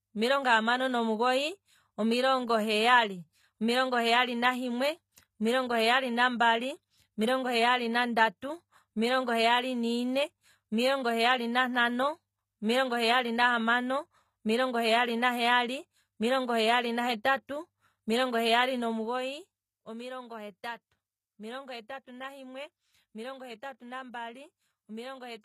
omilongo hamano nomugoyi, omilongo heyali, omilongo heyali nahimwe, omilongo heyali nambali, omilongo heyali nandatu, omilongo heyali niine, omilongo heyali nantano, omilongo heyali nahamano, omilongo heyali naheyali, omilongo heyali nahetatu, omilongo heyali nomugoyi, omilongo hetatu, omilongo hetatu nahimwe, omilongo hetatu nambali, omilongo